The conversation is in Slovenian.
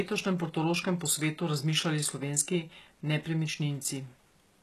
letošnjem portoroškem posvetu razmišljali slovenski nepremičninci.